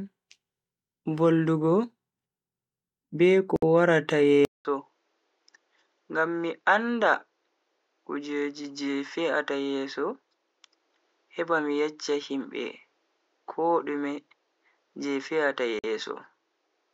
voldugo be ko warata yeso ngam mi anda kujeji je fe'ata yeso heba mi yeccha himbe kodume je fe'ata yeso